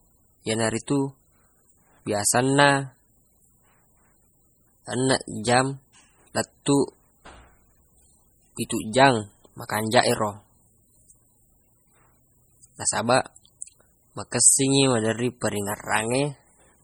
yenaritu biasanna enneng jam lettuq pitujjang makanjaq ero nasabaq makessingngi maderri parrengngerangnge